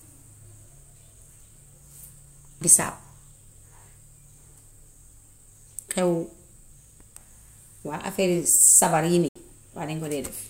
bisaab. Xew? Waaw afeeri sabar yii nii, waaw dañ ko dee def.